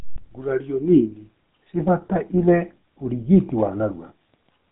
Ngurario nini cibataire ũrigiti wa narua.